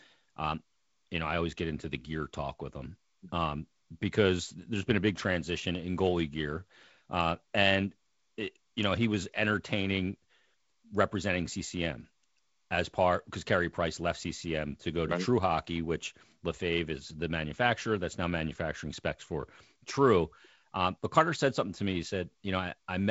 Um, you know, I always get into the gear talk with them um, because there's been a big transition in goalie gear. Uh, and, it, you know, he was entertaining representing CCM as part because Carey Price left CCM to go to right. True Hockey, which Lefevre is the manufacturer that's now manufacturing specs for True. Um, but Carter said something to me. He said, "You know, I, I, met